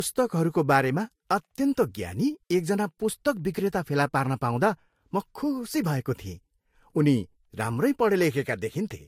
पुस्तकहरूको बारेमा अत्यन्त ज्ञानी एकजना पुस्तक विक्रेता फेला पार्न पाउँदा म खुसी भएँको थिएँ। उनी राम्रै पढेलेखेका देखिन्थे।